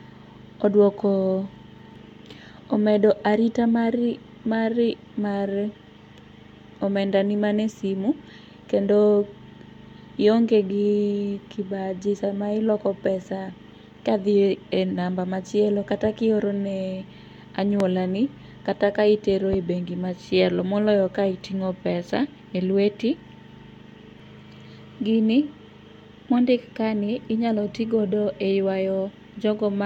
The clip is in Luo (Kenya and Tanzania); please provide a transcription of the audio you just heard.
duoko omedo. Arita mari mari mar omenda ni mane simu kendo ionge gi kibaji sama iloko pesa kadhie namba machielo kata kiorone anyuolani kata ka itero e bengi machielo moloyo ka iting'o pesa e lueti. Gini mondik kani inyalotigodo e yuayo jogo